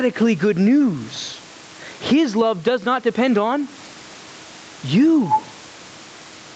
radically good news. His love does not depend on you.